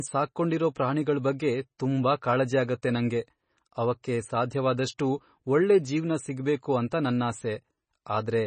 ಸಾಕ್ಕೊಂಡಿರೋ ಪ್ರಾಣಿಗಳ್ ಬಗ್ಗೆ ತುಂಬಾ ಕಾಳಜಿ ಆಗತ್ತೆ ನಂಗೆ.. ಅವಕ್ಕೆ ಸಾಧ್ಯವಾದಷ್ಟೂ ಒಳ್ಳೆ ಜೀವ್ನ ಸಿಗ್ಬೇಕು ಅಂತ ನನ್ನಾಸೆ. ಆದ್ರೆ